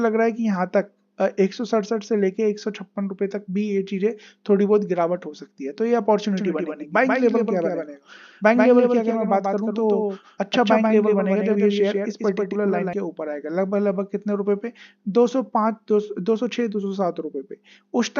लग रहा है कि यहाँ तक एक से लेके एक रुपए तक भी ये चीज़ें थोड़ी बहुत गिरावट हो सकती है तो ये अपॉर्चुनिटी बनेगी बैंक लेवल क्या बनेगा बैंक लेवल की अगर मैं बात करूँ तो अच्छा बाइंग लेवल बनेगा जब ये शेयर इस पर्टिकुलर लाइन के ऊपर आएगा लगभग लगभग कितने रुपए पे 205 206 सौ रुपए पे उस